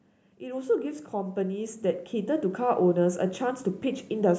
it also gives companies that cater to car owners a chance to pitch industry